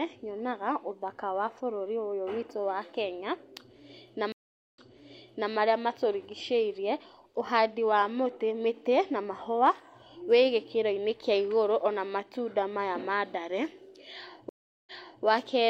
nyonaga ũthaka wa bũrũri ũyũ witũ wa Kenya na marĩa matũrigicĩire, ũhandĩ wa mĩtĩ na mahũa wĩgĩkĩroinĩ kĩa igũrũ ona matunda maya ma ndare, wakerĩ